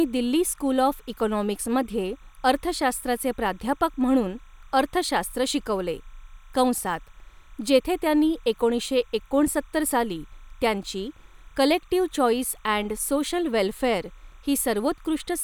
Delhi school of इकॉनॉमिक्समध्ये अर्थशास्त्राचे प्राध्यापक म्हणून अर्थशास्त्र शिकवले, कंसात जेथे त्यांनी एकोणीसशे एकोणसत्तर साली त्यांची 'collective choice and social welfare' ही सर्वोत्कृष्ट